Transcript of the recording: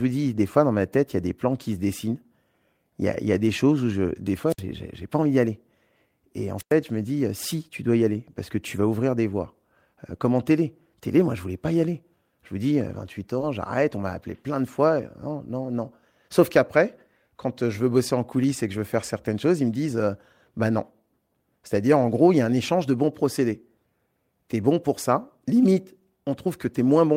vous dis, des fois, dans ma tête, il y a des plans qui se dessinent il y a, des choses où, je, des fois, j'ai pas envie d'y aller. Et en fait, je me dis, euh, si, tu dois y aller, parce que tu vas ouvrir des voies. Euh, comment comme en télé. Télé, moi, je voulais pas y aller. Je vous dis, 28 euh, ans, j'arrête, on m'a appelé plein de fois. Non, non, non. Sauf qu'après, quand je veux bosser en coulisses et que je veux faire certaines choses, ils me disent, ben bah non. C'est-à-dire, en gros, il y a un échange de bons procédés. Tu es bon pour ça, limite, on trouve que tu es moins bon